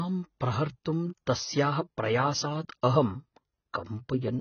प्रहर्तुं तस्याः प्रयासात् अहं कम्पयन्